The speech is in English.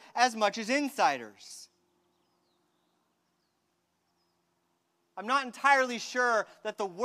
as much as insiders. I'm not entirely sure that the